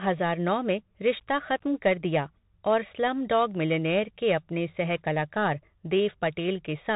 हजार नौ में रिश्ता खत्म कर दिया और स्लमडॉग मिलिनेयर के अपने सह कलाकार देव पटेल के